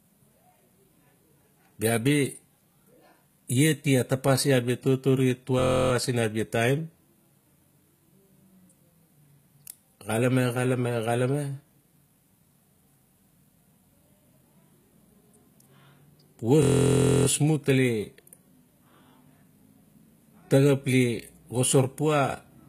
bia bi iaa ti atapasi abia totore tuaa siin abia time. xalame-xalame-xalame. was mu tale. ta xap xosap pua